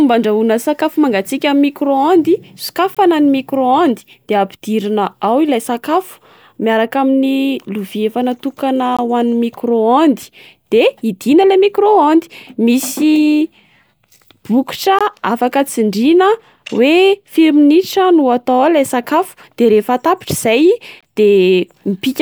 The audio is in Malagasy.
fomba handrahona sakafo mangatsiaka amin'ny micro ondes: sokafana ny micro ondes, de ampidirina ao ilay sakafo. Miaraka amin'ny lovia efa natokana ho an'ny micro ondes. De idina ilay micro ondes. Misy bokotra afaka tsindrina hoe firy minitra no atao ao ilay sakafo. Dia rehefa tapitra izay de mipika